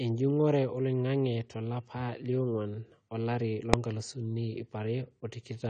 Ejurrore oliang`ang`e to lapa le ong`uan 2023.